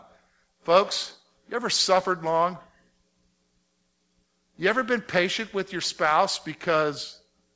Folks, you ever suffered long? You ever been patient with your spouse because